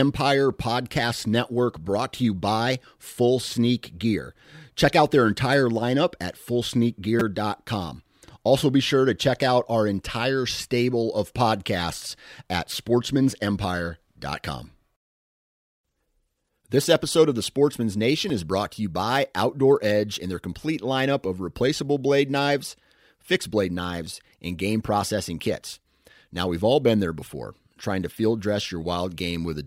Empire Podcast Network brought to you by Full Sneak Gear. Check out their entire lineup at fullsneakgear.com. Also, be sure to check out our entire stable of podcasts at sportsmansempire.com. This episode of the Sportsman's Nation is brought to you by Outdoor Edge and their complete lineup of replaceable blade knives, fixed blade knives, and game processing kits. Now, we've all been there before trying to field dress your wild game with a